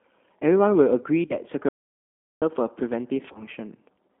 everyone will agree that security serve a preventive function